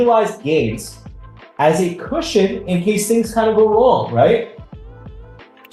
realized gains as a cushion in case things kind of go wrong, right?